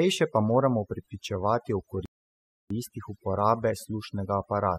pa moramo prepričevati o koristih uporabe slušnega aparata!